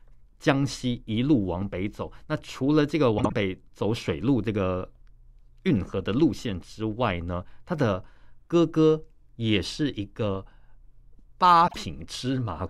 江西一路往北走。那除了这个往北走水路这个运河的路线之外呢，他的哥哥也是一个。八品芝麻